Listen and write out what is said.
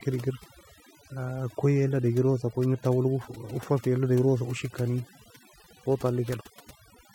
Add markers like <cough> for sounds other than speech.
kir egir. <hesitation> koye eli la daolirosa koyie engir tawoe low uffa uffi fiela degirosa ushikani صوت ta aliekeno.